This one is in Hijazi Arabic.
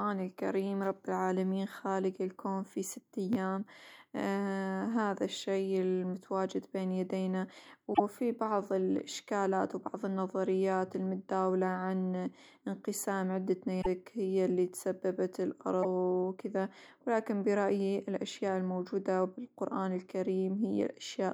الكريم رب العالمين خالق الكون في ست أيام، هذا الشي المتواجد بين يدينا، وفيه بعظ الإشكالات، وبعظ النظريات المتداولة عن انقسام عدة نيازك هي اللي تسببت الأرظ، أو كذا، ولكن برأيي الأشياء الموجودة بالقرآن الكريم هي الأشياء